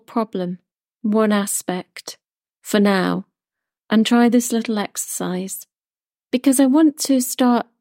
problem, one aspect for now, and try this little exercise, because I want to start